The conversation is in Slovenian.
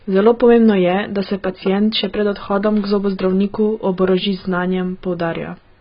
Zelo pomembno je, da se pacient še pred odhodom k zobozdravniku oboroži z znanjem, poudarja.